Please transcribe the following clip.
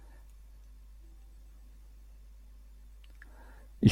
Ich